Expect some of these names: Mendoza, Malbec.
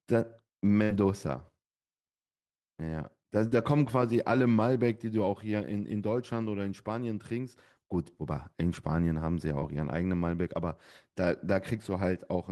Dann Mendoza. Ja, da, da kommen quasi alle Malbec, die du auch hier in, in Deutschland oder in Spanien trinkst. Gut, wobei in Spanien haben sie ja auch ihren eigenen Malbec, aber da, da kriegst du halt auch